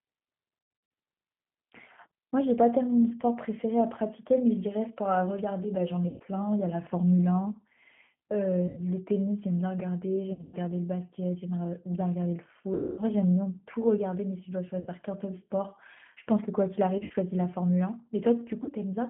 Moi, j'ai pas tellement de sport préféré à pratiquer, mais je dirais sport à regarder, bah, j'en ai plein. Il y a la Formule un euh, le tennis, j'aime bien regarder. J'aime bien regarder le basket, j'aime re- bien regarder le foot. vrai, j'aime bien tout regarder, mais si je dois choisir qu'un seul sport, je pense que quoi qu'il arrive, je choisis la Formule un Mais toi, du coup, t'aimes bien